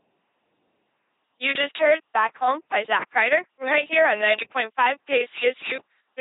You just heard Back Home by Zach Kreider right here on 90.5 KCSU.